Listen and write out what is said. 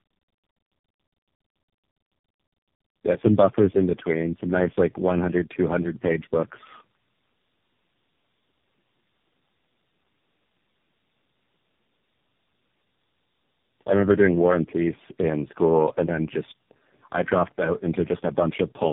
Yeah, some buffers in between, some nice like 100, 200 page books. I remember doing War and Peace in school and then just I dropped out into just a bunch of pulp,